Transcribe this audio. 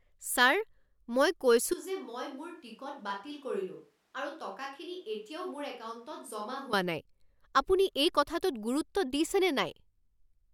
Sir! মই কৈছোঁ যে মই মোৰ টিকট বাতিল কৰিলোঁ আৰু টকাখিনি এতিয়াও মোৰ একাউণ্টত জমা হোৱা নাই। আপুনি এই কথাটোত গুৰুত্ব দিছেনে নাই?